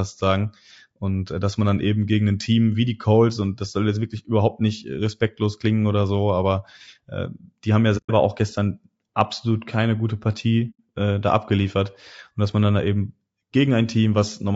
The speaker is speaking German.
fast sagen. Und äh, dass man dann eben gegen ein Team wie die Colts, und das soll jetzt wirklich überhaupt nicht respektlos klingen oder so, aber äh, die haben ja selber auch gestern absolut keine gute Partie äh, da abgeliefert. Und dass man dann da eben gegen ein Team, was